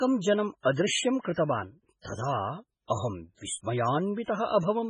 जनम् अदृश्यं कृतवान् तदा अहं विस्मयान्वितः अभवम्।